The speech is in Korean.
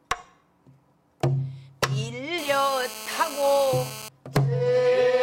빌려 타고